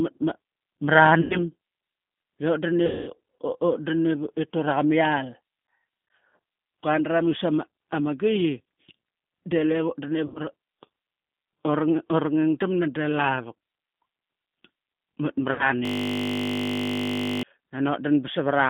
mat maranim i utdan itu raqa mial. Kuananiramis ama giyi delu vatdan ivorang urangi damana de lavuk matma ranim i utdan